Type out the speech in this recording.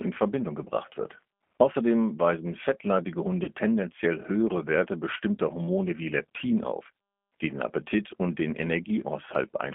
in Verbindung gebracht wird. Außerdem weisen fettleibige Hunde tendenziell höhere Werte bestimmter Hormone wie Leptin auf, die den Appetit und den Energieaushalt